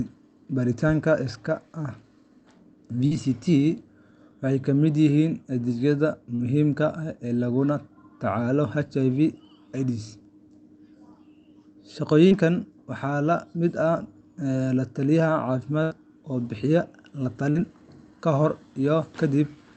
baaritaanka iskaa ah VCT waxay ka mid yihiin adeegyada muhiimka ah ee lagula tacaalo HIV/AIDS. Shaqooyinkan waxaa ka mid ah la-taliye caafimaad oo bixiya la-talin ka hor iyo ka dib